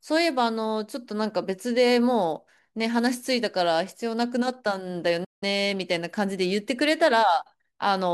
そういえばあの、ちょっとなんか別でもう、ね、話ついたから必要なくなったんだよね、みたいな感じで言ってくれたら、あの、